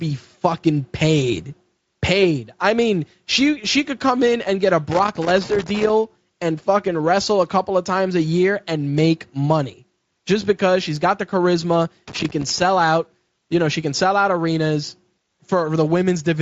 be fucking paid paid i mean she she could come in and get a brock lesnar deal and fucking wrestle a couple of times a year and make money just because she's got the charisma she can sell out you know she can sell out arenas for, for the women's